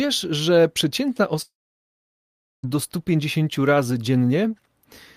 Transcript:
wiesz, że przeciętna osoba do 150 razy dziennie?